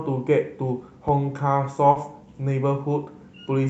to get to Hong Kah South Neighbourhood Police